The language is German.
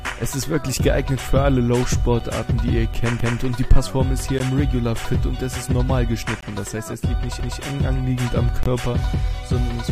Es ist wirklich geeignet für alle Low-Sportarten, die ihr kennt und die Passform ist hier im Regular Fit und es ist normal geschnitten. Das heißt, es liegt nicht eng anliegend am Körper, sondern ist